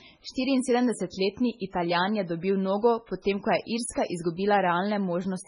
Štiriinsedemdesetletni Italijan je dobil nogo, potem ko je Irska izgubila realne možnosti